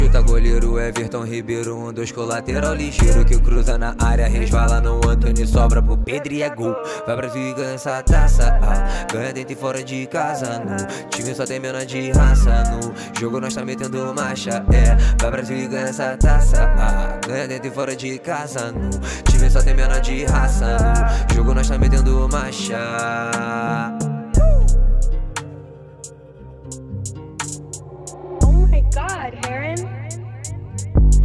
Chuta goleiro Everton Ribeiro Um, dois colateral ligeiro Que cruza na área Resvala no ano. Anthony sobra pro Pedro e é gol. Vai Brasil e ganha essa taça, ah. Ganha dentro e fora de casa, no time só tem menor de raça, no jogo nós tá metendo marcha, é. Vai Brasil e ganha essa taça, ah. Ganha dentro e fora de casa, no time só tem menor de raça, no jogo nós tá metendo marcha. Oh my god, Heron.